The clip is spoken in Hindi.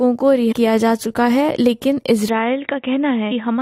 को रिहा किया जा चुका है लेकिन इसराइल का कहना है कि हमास